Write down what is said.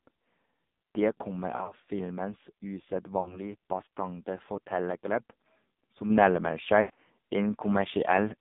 Det kommer av filmens usedvanlig bastante fortellergrep, som nærmer seg en kommersiell